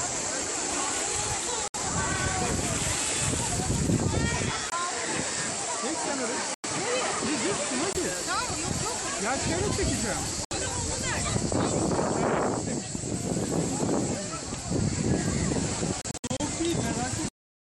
yaparız. Yüzüksün hadi. Tamam yok yok. Ya şöyle çekeceğim. Öyle oldu nerede? Soğuk değil merak etme.